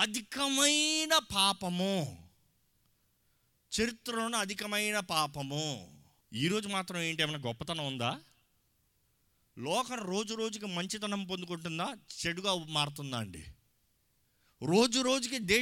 అధికమైన పాపము చరిత్రలోనే అధికమైన పాపము ఈరోజు మాత్రం ఏంటి ఏమైనా గొప్పతనం ఉందా లోకం రోజు రోజుకి మంచితనం పొందుకుంటుందా చెడుగా మారుతుందా అండి రోజు రోజుకి